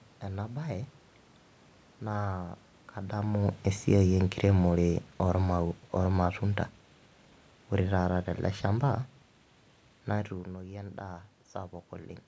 ena bae naa kadamu esiai enkiremore ormau, ormatunda. Ore taata teleshamba netuunoki endaa sapuk oleng,